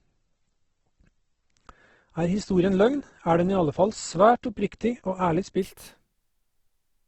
Er historien løgn , er den i alle fall svært oppriktig og ærlig spilt.